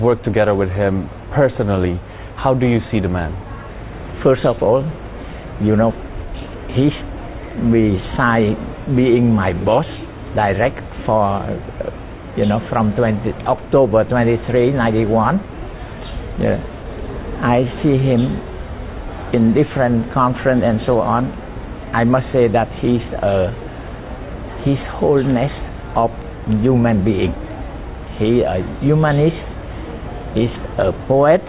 worked together with him personally. How do you see the man? First of all, you know, he's beside being my boss direct for, you know, from 20, October 23, 91. Yeah. I see him in different conference and so on. I must say that he's a his wholeness of human being. He a humanist, he's a poet,